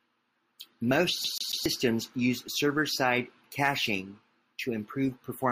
Most systems use server side caching to improve